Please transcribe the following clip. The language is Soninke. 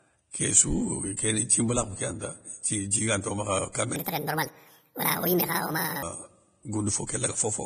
késsou kéni yitim mbalakhou kéya ni ta dji djiganto makha kamé nte tékhéné normale, wala oyimé kha oma euuh gounde fo ké laga fofowa